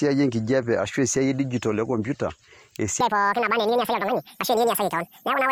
siai enkijiape ashu e digital e computer esiai pookin niyieu niasaki oltung'ani ashu eniyieu niasaki kewon. Neeku naa